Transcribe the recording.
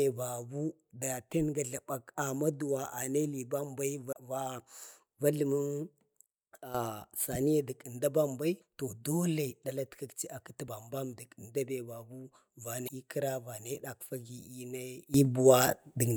babu taten ga jlabak amaduwa ane i bam bai vajlumu ah anfani dək əmda bam bai, to dole dalat kəkchi a kəti bambam dək əmdabe vane i kəra vane ibuwa dən